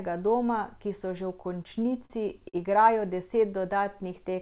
doma, ki so že v končnici, igrajo deset dodatnih